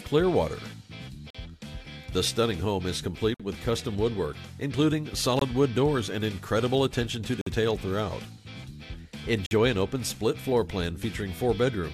Clearwater. The stunning home is complete with custom woodwork, including solid wood doors and incredible attention to detail throughout. Enjoy an open split floor plan featuring four bedrooms,